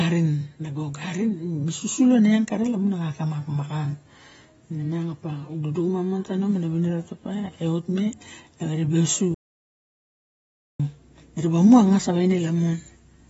garin, na go garin, mi susu lo nian karen lamun, ga kamap maran. Ne miang op ma auk dudugu ma mon tano ma na viniro o pa e ot me ribe usu dira ba mu angas a vaine lamun.